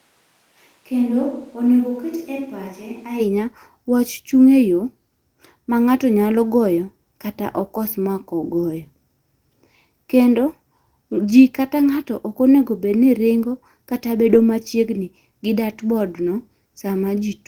kendo onego oket e pache ahinya wach chung' e yo ma ngato nyalo goyo kata okos ma ok ogoyo. Kendo ji kata ng'ato ok onego bed ni ringo kata bedo ma chiegni gi dirtboard no sa ma ji